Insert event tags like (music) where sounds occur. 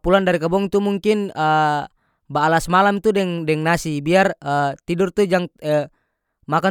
pulang dari kabong tu mungkin (hesitation) ba alas malam tu deng- deng nasi biar (hesitation) tidur tu jang (hesitation) makan